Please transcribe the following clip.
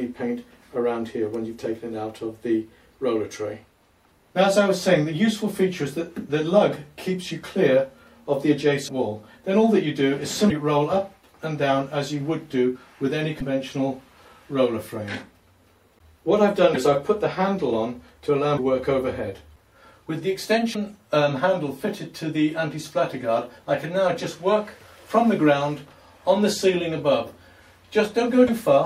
paint around here when you've taken it out of the roller tray. Now as I was saying the useful feature is that the lug keeps you clear of the adjacent wall. Then all that you do is simply roll up and down as you would do with any conventional roller frame. What I've done is I've put the handle on to allow work overhead. With the extension um, handle fitted to the anti-splatter guard, I can now just work from the ground on the ceiling above. Just don't go too fast